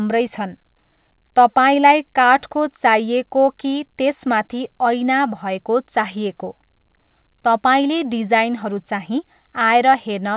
राम्रै छन्। तपाईँलाई काठको चाहिएको कि त्यसमाथि ऐना भएको चाहिएको? तपाईँले डिजाइनहरू चाहिँ आएर हेर्न